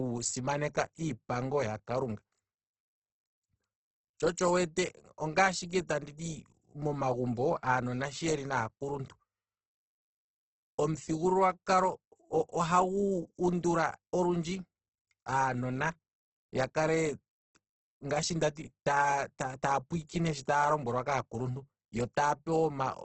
simaneka iipango yakalunga, tsho otsho wu wete, ongashi ike tanditi momagumbo, aanona shi yeli naakuluntu, omuthigululwakalo ohagu undula olundji, aanona yakale ngaashi ndati taa pwikine kaakuluntu yo taapewa